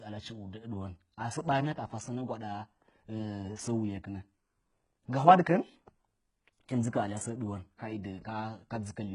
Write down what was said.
yələchɨ ɗɨwon, əsə ɓərɨnə kə fətɨn kɨn səə gwəɗə sə wuyekɨnə gəhwəɗɨ kɨn hɨnɗɨn kə əlyə ɗɨwon kə ɗzɨkə kə ɗzɨkə